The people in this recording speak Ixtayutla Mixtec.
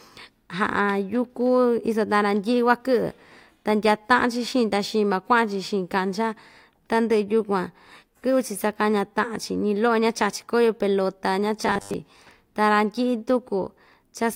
yukú iso ta'an randyi'i kuakɨ'ɨ ta ndya ta'an‑chi xiin ta xiin ma kua'an‑chi xin cancha tandɨ'ɨ yukuan kɨ'vɨ‑chi sakaña ta'an‑chi ñi‑lo'o ñacha'a‑chi kóyo pelota ñacha'a‑chi ta randyi'i tuku